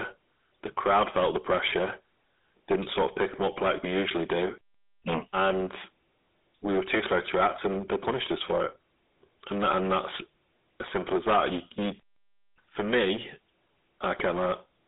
The crowd felt the pressure. Didn't sort of pick them up like we usually do. Mm. And we were too slow to react and they punished us for it. And that, and that's as simple as that. You, you for me, I kind of,